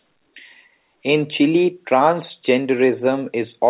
In Chile, transgenderism is